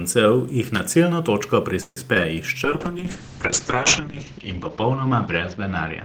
beguncev jih na ciljno točko prispe izčrpanih, prestrašenih in popolnoma brez denarja.